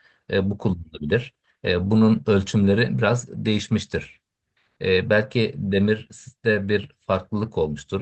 Ee, bu kullanılabilir. Ee, bunun ölçümleri biraz değişmiştir. E, belki demir de bir farklılık olmuştur.